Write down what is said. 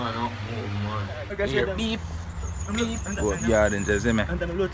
man, oh, oh, Beep. Go up yard and just see me. And then load mm-hmm.